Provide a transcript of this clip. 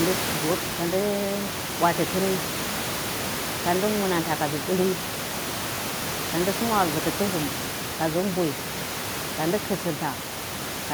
kandi bwatmi kondi munanta ka dzi bwuli kandi sungwa vuti tuhum ma dzu mbu kandhi kichnta